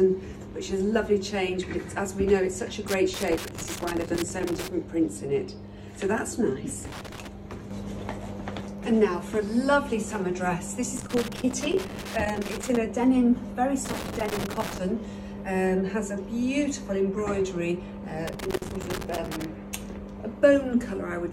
which is a lovely change. But as we know, it's such a great shape, but this is why they've done so many different prints in it. So that's nice. And now for a lovely summer dress. This is called Kitty. Um, it's in a denim, very soft denim cotton. Um, has a beautiful embroidery uh, in a sort of um, a bone colour, I would